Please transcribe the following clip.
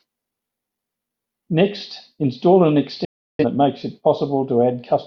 Next, install an extension that makes it possible to add